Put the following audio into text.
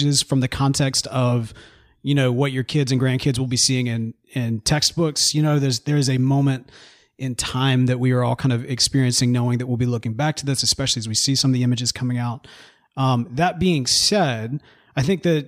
from the context of, you know, what your kids and grandkids will be seeing in in textbooks. You know, there's there is a moment in time that we are all kind of experiencing, knowing that we'll be looking back to this, especially as we see some of the images coming out. Um, that being said, I think that